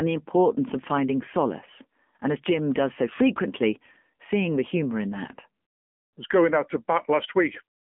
and the importance of finding solace. And as Jim does so frequently, seeing the humour in that. I was going out to bat last week.